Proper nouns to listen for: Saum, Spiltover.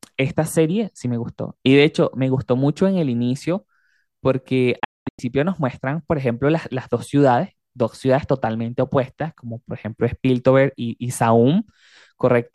esta serie sí me gustó. Y de hecho, me gustó mucho en el inicio porque al principio nos muestran, por ejemplo, las, las dos ciudades, dos ciudades totalmente opuestas, como por ejemplo Spiltover y, y Saum, ¿correcto?